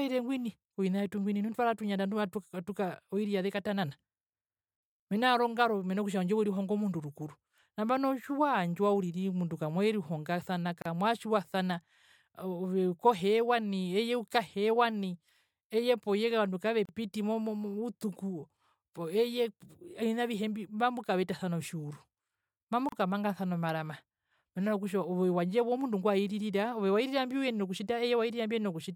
twaire ngwini kovina vyetu ngwi nu twari amatunyanda atu atuka ozoiri azekatanana mena rongaro mena rokutja handje werihonga omundu rukuru nambano tjiwaandjwa uriri omundu kawerihongasana kamuyasiwasana ove koheewa nai eye poye ovandu kavepiti mo mo utuku ovina avihe mbi mamukavetasana otjiuru mamukamangasana omarama mena rokutja ove handje omundu ngwairira ove wairira mbiuyenena okutjita eye waurira mbyenena okutjita.